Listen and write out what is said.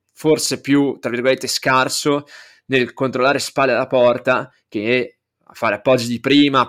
forse più, tra virgolette, scarso nel controllare spalle alla porta che a fare appoggi di prima,